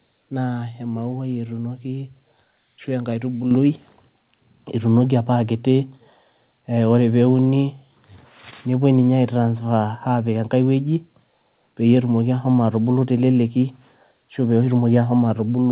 naa emauai etuunoki, ashu enkaitubului etuunoki apa a kiti, ore pee uni newuoi ninye aitransfer apik enkai wueji peyie etumoki ashomo atubuluu te leleki ashu peyie etumoki ashomo atubulu